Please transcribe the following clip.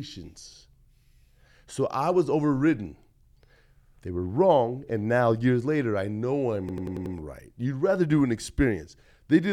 locations. So I was overridden. They were wrong, and now years later, I know I'm right. You'd rather do an experience. They did